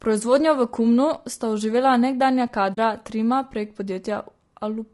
Proizvodnjo v Komnu sta oživela nekdanja kadra Trima prek podjetja